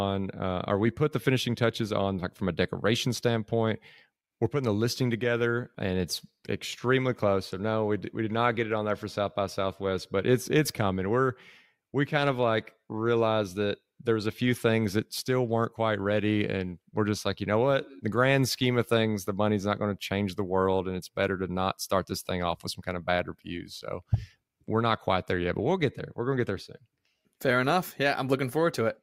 on, uh, or we put the finishing touches on, like from a decoration standpoint. We're putting the listing together, and it's extremely close. So no, we d- we did not get it on there for South by Southwest, but it's it's coming. We're we kind of like realized that there was a few things that still weren't quite ready and we're just like you know what the grand scheme of things the money's not going to change the world and it's better to not start this thing off with some kind of bad reviews so we're not quite there yet, but we'll get there. We're going to get there soon. Fair enough. Yeah, I'm looking forward to it.